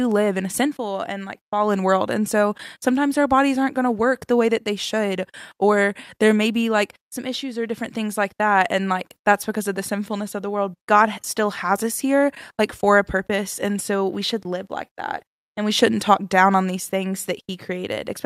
live in a sinful and like fallen world. And so sometimes our bodies aren't going to work the way that they should, or there may be like some issues or different things like that. And like that's because of the sinfulness of the world. God still has us here like for a purpose. And so we should live like that. And we shouldn't talk down on these things that he created,